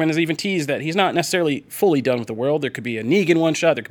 has even teased that he's not necessarily fully done with the world. There could be a Negan one shot, there could be